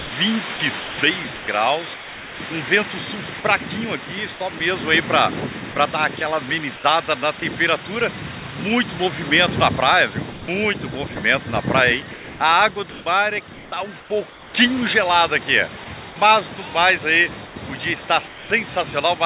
26 graus, um vento sul fraquinho aqui, só mesmo aí para dar aquela amenizada na temperatura. Muito movimento na praia, viu? Muito movimento na praia aí. A água do mar é que tá um pouquinho gelada aqui, é. mas do mais aí o dia está sensacional,